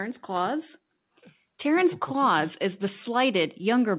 Claus? Terrence Claus is the slighted younger